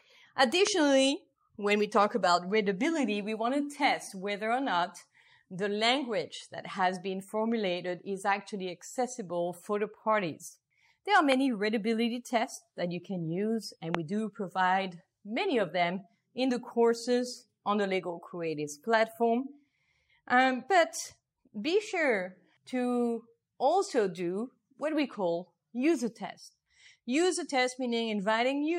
Additionally, when we talk about readability, we want to test whether or not the language that has been formulated is actually accessible for the parties. There are many readability tests that you can use and we do provide many of them in the courses on the Legal Creatives platform. Um, but be sure to also do what we call user test. User test meaning inviting